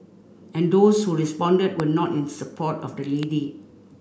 and those who responded were not in support of the lady